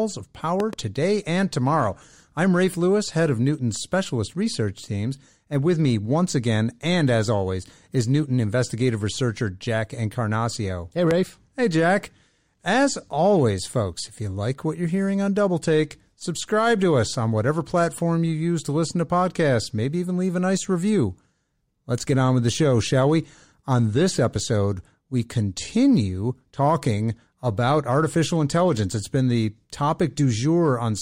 of power today and tomorrow. I'm Rafe Lewis, head of Newton's specialist research teams, and with me once again, and as always, is Newton investigative researcher Jack Encarnacao. Hey, Rafe. Hey, Jack. As always, folks, if you like what you're hearing on Double Take, subscribe to us on whatever platform you use to listen to podcasts, maybe even leave a nice review. Let's get on with the show, shall we? On this episode, we continue talking about artificial intelligence. It's been the topic du jour on